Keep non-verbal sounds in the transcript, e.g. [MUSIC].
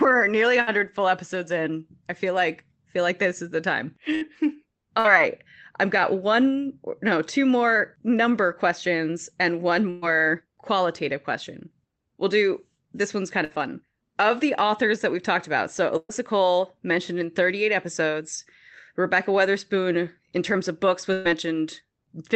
we're nearly 100 full episodes in. I feel like feel like this is the time. [LAUGHS] All right. I've got one no, two more number questions and one more qualitative question. We'll do this one's kind of fun. Of the authors that we've talked about, so Alyssa Cole mentioned in 38 episodes, Rebekah Weatherspoon in terms of books was mentioned